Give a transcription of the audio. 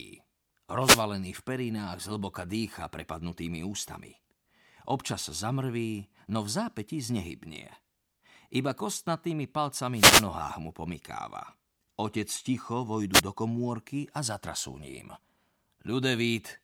Rozvalený v perinách zhlboka dýcha prepadnutými ústami. Občas zamrví, no v zápäti znehybnie. Iba kostnatými palcami na nohách mu pomykáva. Otec ticho vojdu do komórky a zatrasú ním. Ľudevít,